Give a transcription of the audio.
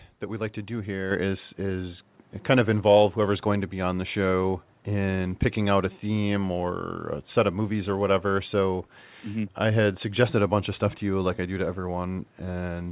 that we would like to do here is is kind of involve whoever's going to be on the show in picking out a theme or a set of movies or whatever. So mm-hmm. I had suggested a bunch of stuff to you, like I do to everyone, and